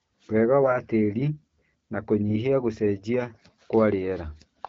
wega wa tĩĩri na kũnyihia gũcenjia kwa rĩera.